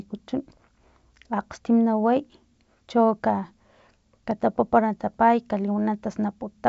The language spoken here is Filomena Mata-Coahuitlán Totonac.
likuchun akgstim na way cho k katapapar pa natapay ka liwana tasnapu